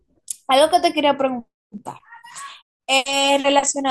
algo que te quería preguntar, eh, relacionado